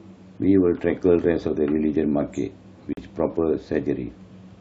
we will tackle rest of the religion market with proper strategy